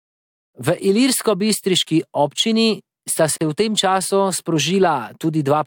V ilirskobistriški občini sta se v tem času sprožila tudi dva